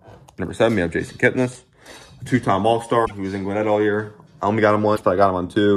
Number seven, we have Jason Kipnis, two-time All-Star. He was in Gwinnett all year, I only got him once, but I got him on two.